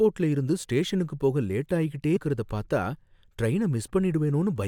ஏர்போர்ட்ல இருந்து ஸ்டேஷனுக்கு போக லேட்டாயிகிட்டே இருக்கறத பாத்தா, ட்ரைன மிஸ் பண்ணிடுவேனோனு